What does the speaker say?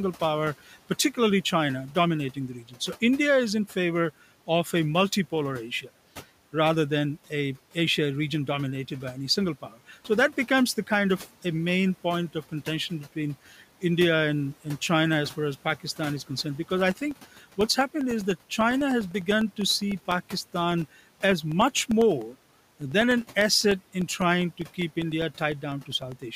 power, particularly China, dominating the region. So India is in favor of a multipolar Asia rather than a Asia region dominated by any single power. So that becomes the kind of a main point of contention between India and, and China as far as Pakistan is concerned. Because I think what's happened is that China has begun to see Pakistan as much more than an asset in trying to keep India tied down to South Asia.